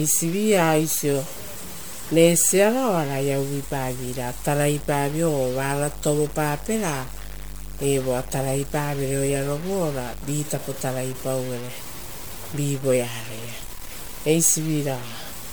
eisivi a oisio resiara oaraia uvuipa viei ra evoa tarapavio o vara tovopape ra taravio ra evoa taraipa vere ora vi tapo taraipauvere vi voearoia.